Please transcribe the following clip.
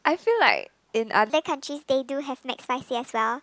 I feel like in other countries they do have McSpicy as well